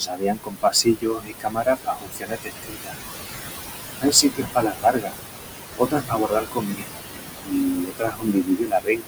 avían con passillus i cámaras pa huncionis destintas. Ain sitius palas largas, otras pa guardal comía i otras ondi vivi la reina.